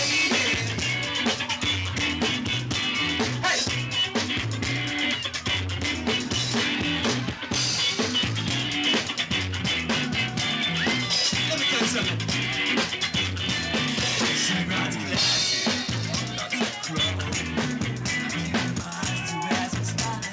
lady.